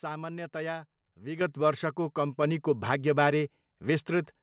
सामान्यतया विगत वर्षको कम्पनीको भाग्यबारे विस्तृत